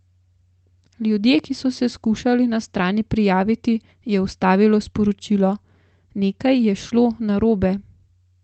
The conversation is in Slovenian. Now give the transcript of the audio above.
Ljudje, ki so se skušali na stran prijaviti, je ustavilo sporočilo: "Nekaj je šlo narobe.